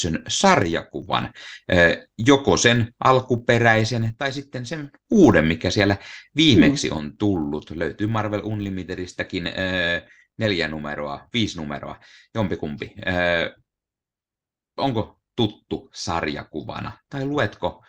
Invasion-sarjakuvan, joko sen alkuperäisen tai sitten sen uuden, mikä siellä viimeksi hmm. on tullut. Löytyy Marvel Unlimitedistäkin neljä numeroa, viisi numeroa, jompikumpi. Onko tuttu sarjakuvana? Tai luetko